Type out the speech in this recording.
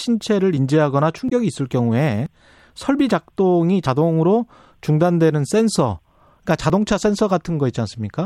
신체를 인지하거나 충격이 있을 경우에 설비 작동이 자동으로 중단되는 센서, 그러니까 자동차 센서 같은 거 있지 않습니까?